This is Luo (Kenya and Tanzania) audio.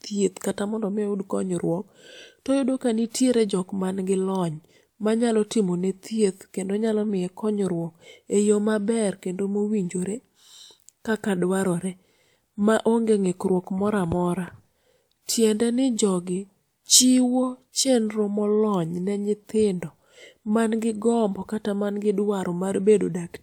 thieth kata mondo mi oyud konyruok toyudo ka nitie joma ni gi lony manyalo timo ne thieth kendo nyalo miye konyruok e yo maber kendo mowinjore kaka dwarore ma ong'e ring'ruok mora mora ,tiende ni jogi chiwo chenro molony ne nyithindo man gi gombo kata man gi dwaro mar bedo